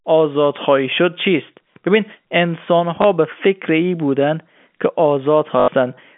آزاد خواهی شد چیست ببین انسان ها به فکر ای بودن که آزاد هستند